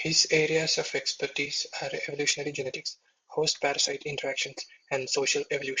His areas of expertise are evolutionary genetics, host-parasite interactions and social evolution.